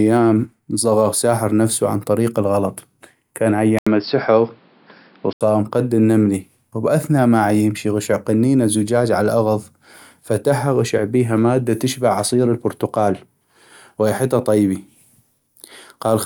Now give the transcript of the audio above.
الأيام صغغ ساحر نفسو عن طريق الغلط كان عيعمل سحغ وصاغ مقد النملي وباثناء ما عيمشي غشع قنينة زجاج عالاغض فتحا غشع بيها مادة تشبه عصير البرتقال وغيحتا طيبي ، قال